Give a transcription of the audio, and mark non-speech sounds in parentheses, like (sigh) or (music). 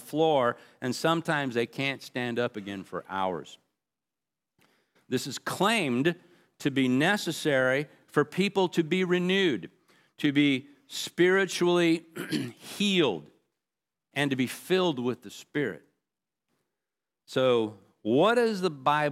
floor, and sometimes they can't stand up again for hours. This is claimed to be necessary for people to be renewed, to be spiritually (clears throat) healed, and to be filled with the Spirit. So, what does the Bible